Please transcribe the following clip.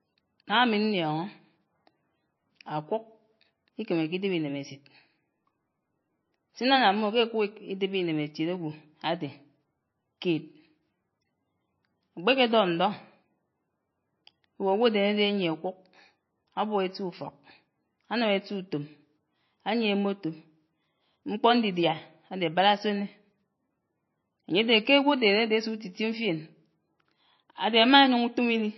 Náhá ámi nióñó, ákuk ikémék'ídéb ínémésit. Sínám ná mmò ké ákuk ídébé ínéméschid ágwo ádé, kéd; ákpéké ádó ndó, éwo ké ágwodén ádé áyié ákuk, ábub éti ufók, ánám étí utom, áyié moto, mkpó ñndidiá ádé bárásuéné, áyédé k'ágwodén ádé ás'utitim fién, ádé ámáyóñ utom ílí